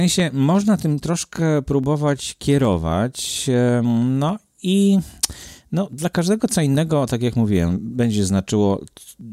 sensie można tym troszkę próbować kierować. No i no, dla każdego co innego, tak jak mówiłem, będzie znaczyło